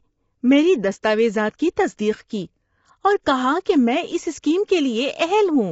میری دستاویزات کی تصدیق کی اور کہا کہ میں اس اسکیم کے لیے اہل ہوں۔